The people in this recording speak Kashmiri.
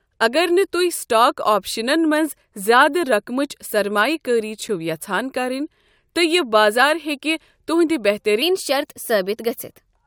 اگر نہٕ تُہۍ سٹاک آپشنَن منٛز زیادٕ رقمٕچ سرمایہِ کٲرِی چھِو یژھان کٔرٕنۍ تہٕ یہٕ بازَر ہیکہِ تُہنٛد بہتریین شَرٕت ثٲبت گژھِتھ۔